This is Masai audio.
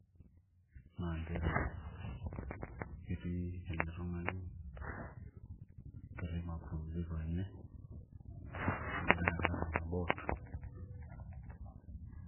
naa nchere etii ele tung'ani ketii mapumziko tene egira areu ena boat